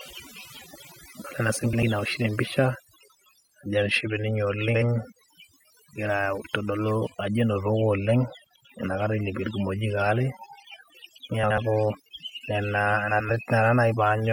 adolta ena selenkei naoshito empisha ajo etishipe ninye oleng egira aitodolu ajo enotoko oleng enakata ilepie irkimojik aare niaku nena ina taa naaji panyorr